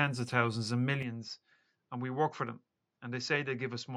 tens of thousands and millions and we work for them and they say they give us money